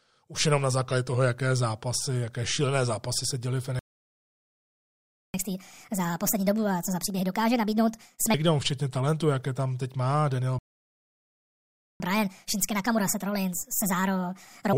Už jenom na základě toho, jaké zápasy, jaké šílené zápasy se děly v NXT za poslední dobu a co za příběhy dokáže nabídnout SmackDown, včetně talentu, jaké tam teď má Daniel Bryan, Shinsuke Nakamura, Seth Rollins, Cesaro, Roman